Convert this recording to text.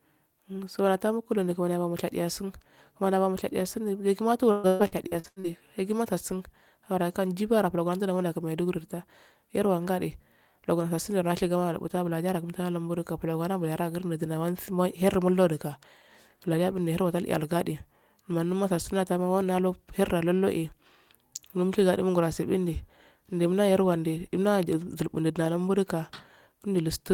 kumani yata mukulu di kumani yabamo shidayan sun kurmani yabamo shadiyensu di yasgima tora si ga shadiyan sun di yassina tatsun nara kajibaram prograndedo yasu mai du gurita yerwah ngadi inguyosattude rasho igana wuta bulandeyaragu mutada inabu gadde liron asenbendi ndi mulal yenwa wandi munal zulbundi nade mudu ka